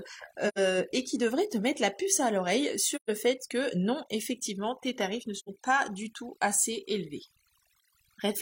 euh, et qui devraient te mettre la puce à l'oreille sur le fait que non, effectivement, tes tarifs ne sont pas du tout assez élevés. Red